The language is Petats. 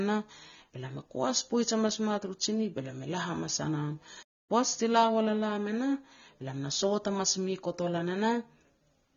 nah, be lam e koas poij hamas moa turu tsinih e nah, be lam ela hamas a nam. Poaj ti la wal a lam e nah, be lam na sot mui kotolan e nah,